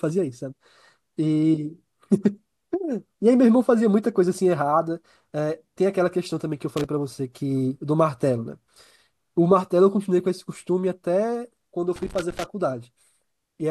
fazia isso, sabe? E E aí, meu irmão fazia muita coisa assim errada. É, tem aquela questão também que eu falei pra você, que do martelo, né? O martelo eu continuei com esse costume até quando eu fui fazer faculdade. E